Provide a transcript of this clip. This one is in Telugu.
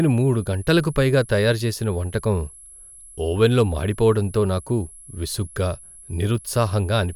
మూడు గంటలకు పైగా తయారుచేసిన వంటకం ఓవెన్లో మాడిపోవడంతో నాకు విసుగ్గా, నిరుత్సాహంగా